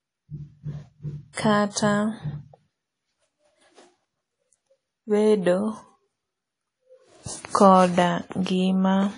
kata bedo koda ngima